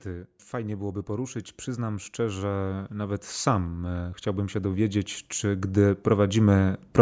fajnie byłoby poruszyć. Przyznam szczerze, nawet sam e, chciałbym się dowiedzieć, czy gdy prowadzimy